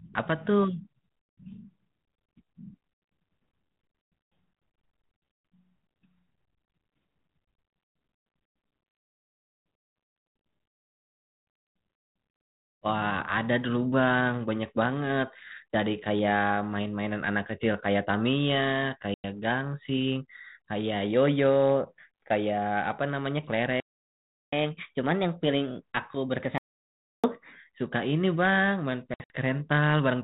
apa tuh? Wah, ada dulu Bang, banyak banget. Dari kayak main-mainan anak kecil kayak Tamiya, kayak gangsing, kayak yoyo, kayak apa namanya kelereng. Cuman yang paling aku berkesan suka ini Bang, main PS rental bareng